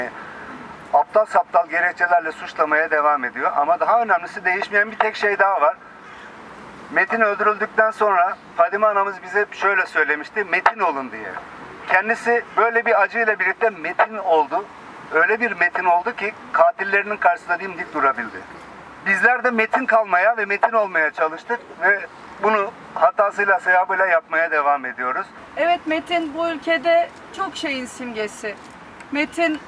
aptal saptal gerekçelerle suçlamaya devam ediyor. Ama daha önemlisi değişmeyen bir tek şey daha var. Metin öldürüldükten sonra Fadime anamız bize şöyle söylemişti, Metin olun diye. Kendisi böyle bir acıyla birlikte Metin oldu. Öyle bir Metin oldu ki katillerinin karşısında dimdik durabildi. Bizler de Metin kalmaya ve Metin olmaya çalıştık ve bunu hatasıyla sevabıyla yapmaya devam ediyoruz. Evet Metin bu ülkede çok şeyin simgesi. Metin